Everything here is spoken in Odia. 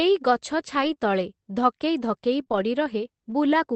ଗଛ ଛାଇତଳେ ଧକେଇ ଧକେଇ ପଡ଼ିରହେ ବୁଲାକୁକୁର